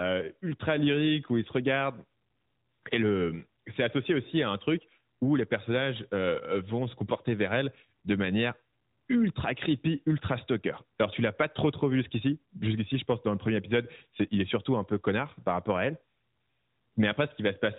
euh, ultra lyrique, où ils se regardent, et c'est associé aussi à un truc où les personnages vont se comporter vers elle de manière ultra creepy, ultra stalker. Alors, tu l'as pas trop trop vu jusqu'ici. Jusqu'ici, je pense, dans le premier épisode, il est surtout un peu connard par rapport à elle. Mais après, ce qui va se passer,